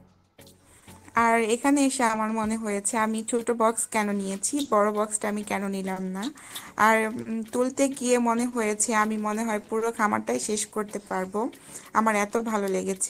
আর এখানে এসে আমার মনে হয়েছে আমি ছোট বক্স কেন নিয়েছি বড় বক্সটা আমি কেন নিলাম না আর তুলতে গিয়ে মনে হয়েছে আমি মনে হয় পুরো খামারটাই শেষ করতে পারবো আমার এত ভালো লেগেছে